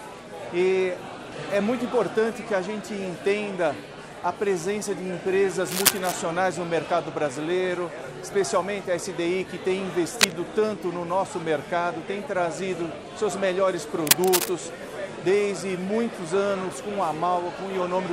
E é muito importante que a gente entenda a presença de empresas multinacionais no mercado brasileiro, especialmente a SDI que tem investido tanto no nosso mercado, tem trazido seus melhores produtos desde muitos anos com amálgama, com ionômeros